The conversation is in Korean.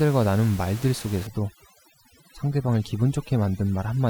나눈 말들 속에서도 상대방을 기분 좋게 만든 말